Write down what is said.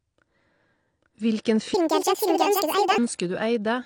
Hvilken film-gadget skulle du ønske du eide?